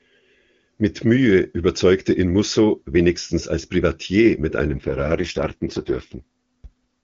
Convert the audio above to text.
Mit Mühe überzeugte ihn Musso, wenigstens als Privatier mit einem Ferrari starten zu dürfen.